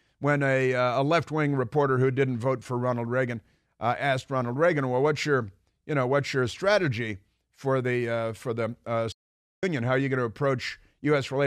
when a, uh, a left-wing reporter who didn't vote for Ronald Reagan uh, asked Ronald Reagan, "Well, what's your, you know, what's your strategy for the uh, for the uh, Union? How are you going to approach U.S.